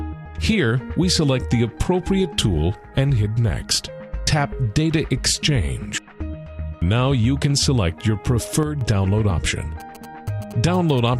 Here, we select the appropriate tool and hit Next. Tap Data Exchange. Now you can select your preferred download option. Download